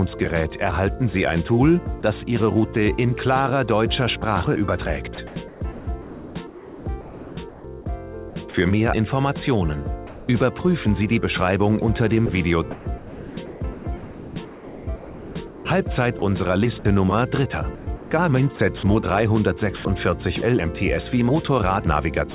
erhalten Sie ein Tool, das Ihre Route in klarer deutscher Sprache überträgt. Für mehr Informationen überprüfen Sie die Beschreibung unter dem Video. Halbzeit unserer Liste Nummer Dritter. Garmin ZMO 346 LMTS wie Motorradnavigationsgerät.